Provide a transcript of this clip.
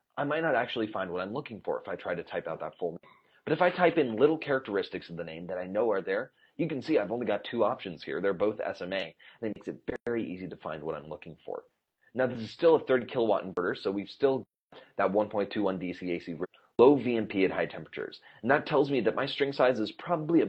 I might not actually find what I'm looking for if I try to type out that full name. But if I type in little characteristics of the name that I know are there, you can see I've only got two options here. They're both SMA, and it makes it very easy to find what I'm looking for. Now, this is still a 30 kilowatt inverter, so we've still got that 1.21 DC-AC Low VMP at high temperatures, and that tells me that my string size is probably a